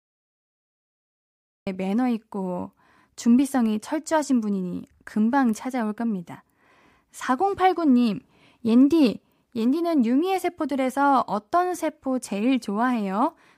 매너 있고 준비성이 철저하신 분이니 금방 찾아올 겁니다. 4089님, 옌디, 옌디는 유미의 세포들에서 어떤 세포 제일 좋아해요?